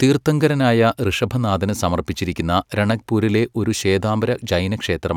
തീർത്ഥങ്കരനായ ഋഷഭനാഥന് സമർപ്പിച്ചിരിക്കുന്ന രണക്പൂരിലെ ഒരു ശ്വേതാംബര ജൈനക്ഷേത്രമാണ്